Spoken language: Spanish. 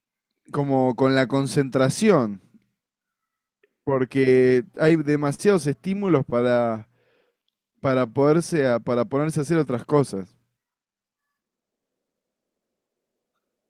como con la concentración, porque hay demasiados estímulos para, para, poderse a- para ponerse a hacer otras cosas.